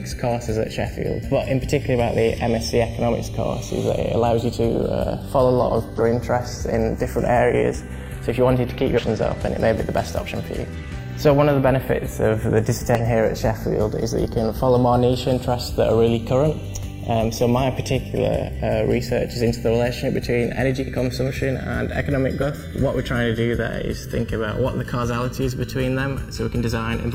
courses at Sheffield. But in particular about the MSc Economics course is that it allows you to uh, follow a lot of interests in different areas. So if you wanted to keep options open, it may be the best option for you. So one of the benefits of the dissertation here at Sheffield is that you can follow more niche interests that are really current. Um, so my particular uh, research is into the relationship between energy consumption and economic growth. What we're trying to do there is think about what the causality is between them so we can design